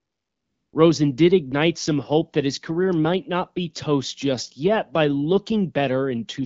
Rosen did ignite some hope that his career might not be toast just yet by looking better in